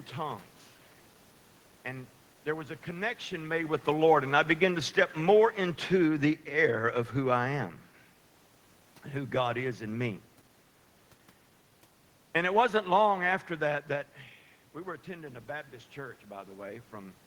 tongues. And there was a connection made with the Lord, and I began to step more into the air of who I am who God is in me. And it wasn't long after that that we were attending a Baptist church, by the way, from